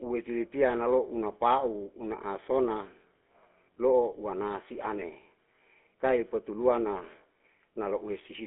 weti lipia na lo'u na pau una a sona lo'o uana si ane tae potu lua na na lo'ue si